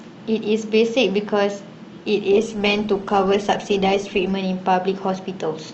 it is basic because it is meant to cover subsidised treatment in public hospitals